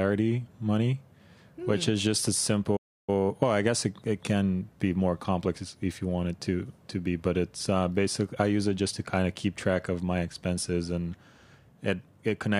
Clarity Money, mm. which hmm. is just a simple. Well, I guess it, it, can be more complex if you want it to to be, but it's uh, basically I use it just to kind of keep track of my expenses, and it it connects